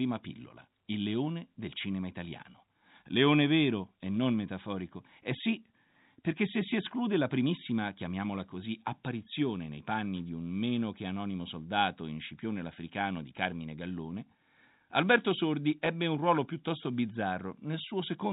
prima pillola, Il leone del cinema italiano. Leone vero e non metaforico, e eh sì, perché se si esclude la primissima, chiamiamola così, apparizione nei panni di un meno che anonimo soldato in Scipione l'Africano di Carmine Gallone, Alberto Sordi ebbe un ruolo piuttosto bizzarro nel suo secondo